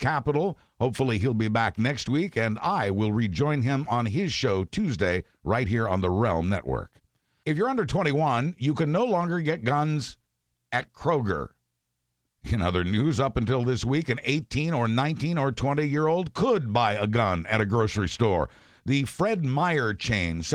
capital. Hopefully, he'll be back next week, and I will rejoin him on his show Tuesday right here on the Realm Network. If you're under 21, you can no longer get guns at Kroger. In other news, up until this week, an 18 or 19 or 20 year old could buy a gun at a grocery store. The Fred Meyer chain